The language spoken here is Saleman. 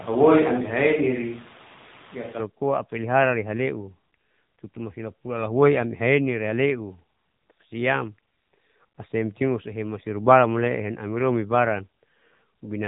iyaheniri iya kalo koa apelihara lehaleu tutumasina pula lahuoi amhiareni yealeu tapasiam asapenting osehem oserubaran mule'e henamilua ibaran binatang